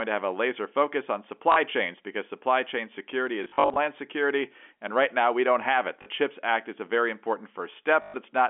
to have a laser focus on supply chains because supply chain security is homeland security, and right now we don't have it. The CHIPS Act is a very important first step, but it's not